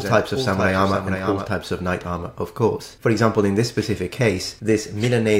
represent all types of samurai armor and all types of knight armor, of course. For example, in this specific case, this Milanese